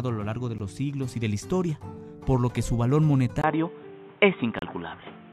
a lo largo de los siglos y de la historia, por lo que su valor monetario es incalculable.